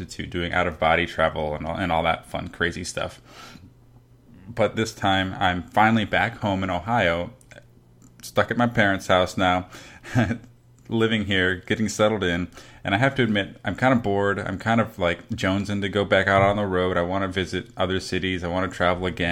Institute doing out of body travel and all, and all that fun, crazy stuff. But this time, I'm finally back home in Ohio, stuck at my parents' house now, living here, getting settled in. And I have to admit, I'm kind of bored. I'm kind of like jonesing to go back out on the road. I want to visit other cities. I want to travel again.